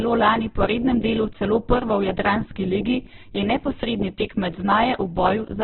bilo lani po rednem delu celo prvo v jadranski ligi, je neposredni tekmec zmajev v boju